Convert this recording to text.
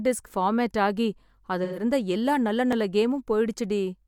Disk format ஆகி அதுல இருந்த எல்லா நல்ல நல்ல கேமும் போயிடுச்சு டி.